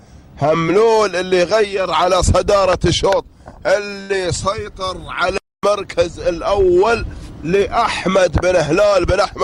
هملول اللي غير على صدارة الشوط اللي سيطر على المركز الأول لأحمد بن هلال بن أحمد